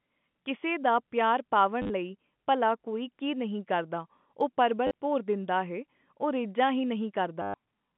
ਕਿਸੇ ਦਾ ਪਿਆਰ ਪਾਵਣ ਲਈ ਭਲਾ ਕੋਈ ਕੀ ਨਹੀਂ ਕਰਦਾ, ਉਹ ਪਰਬਤ ਭੋਰ ਦਿੰਦਾ ਹੈ ਉਹ ਰੀਝਾਂ ਹੀ ਨਹੀਂ ਕਰਦਾ